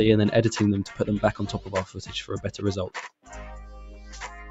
and then editing them to put them back on top of our footage for a better result.